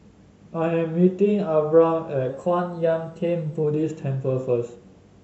I am meeting Abram at Kwan Yam Theng Buddhist Temple first